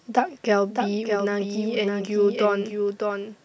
Dak Galbi Unagi and Gyudon